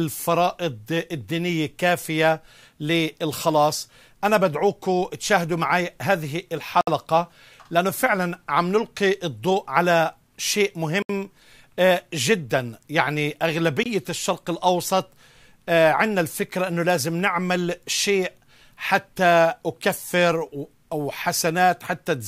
الفرائض الدينيه كافيه للخلاص؟ انا بدعوكم تشاهدوا معي هذه الحلقه لانه فعلا عم نلقي الضوء على شيء مهم آه، جدا يعني أغلبية الشرق الأوسط آه، عندنا الفكرة أنه لازم نعمل شيء حتى أكفر أو حسنات حتى